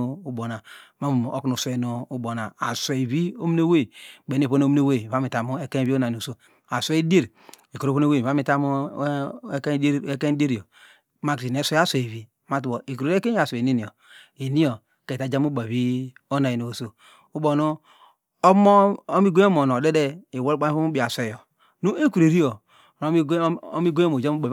ubona mamu okunu uswey nu ubona aswey vi ominowey kpeny nu iyan ominowey ivanuitamu ekeny vi onanyaneweiso asweydier ikuru yanowey ivom tom enh ekeny ekeny dieriyo makrese enieswey aswevivi mato ekureri ekeny ewey asweyneni eniyoka etajamu ubavi onanyereyoso ubonu omo omigoyino nu odede iwilkba mivom ubi asweyo nu ekureriyo onu onoongoyin omo oyamu ubavi